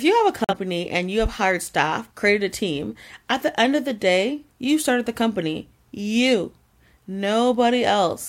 you have a company and you have hired staff, created a team, at the end of the day, you started the company. You, nobody else.